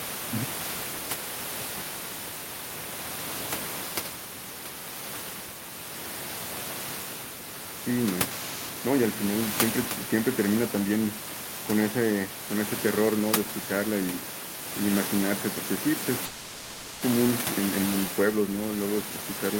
Sí, no. No, y al final siempre, siempre termina también con ese, con ese terror, ¿no? De escucharla y, y de imaginarse, porque sí, pues es común en, en pueblos, ¿no? Luego es- escucharle